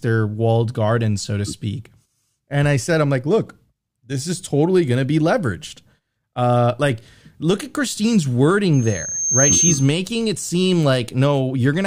their walled garden, so to speak. And I said, I'm like, look, this is totally going to be leveraged. Uh, like, look at Christine's wording there, right? Mm-hmm. She's making it seem like, no, you're going to